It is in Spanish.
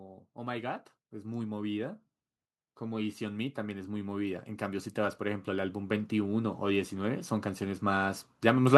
Oh My God, es muy movida. Como Easy on Me también es muy movida. En cambio, si te vas, por ejemplo, al álbum 21 o 19 son canciones más, llamémosla,